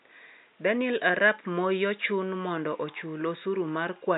Daniel arap Moi ochun mondo ochul osuru mar kwalo